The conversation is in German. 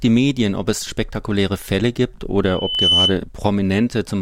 die Medien, ob es spektakuläre Fälle gibt oder ob gerade prominente zum